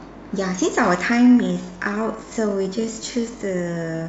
ya since our time is up so we just choose the